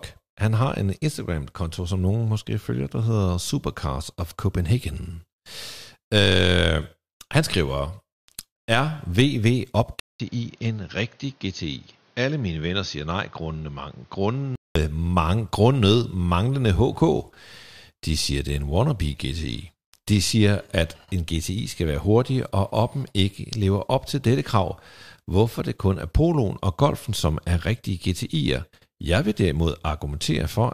han har en Instagram-konto, som nogen måske følger, der hedder Supercars of Copenhagen. Øh, han skriver, er VV op GTI en rigtig GTI? Alle mine venner siger nej, grundene, mang, grundene, mang, grundet manglende HK. De siger, det er en wannabe GTI. De siger, at en GTI skal være hurtig, og Oppen ikke lever op til dette krav, hvorfor det kun er Poloen og Golfen, som er rigtige GTI'er. Jeg vil derimod argumentere for,